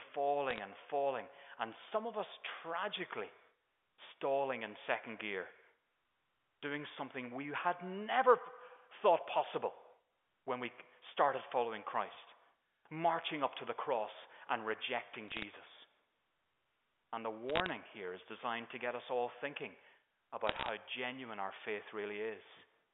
falling and falling, and some of us tragically stalling in second gear, doing something we had never thought possible when we started following Christ, marching up to the cross and rejecting Jesus. And the warning here is designed to get us all thinking about how genuine our faith really is.